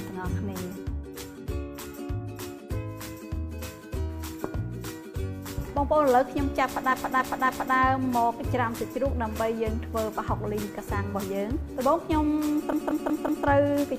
ទាំងអស់គ្នាបងប្អូនឥឡូវខ្ញុំចាប់ផ្ដើមមកច្រាំសាច់ជ្រូកដើម្បីយើងធ្វើប្រហុកលីងកសាំងរបស់យើងដំបូងខ្ញុំត្រូវ